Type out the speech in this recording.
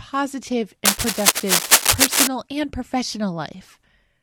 positive and productive personal and professional life.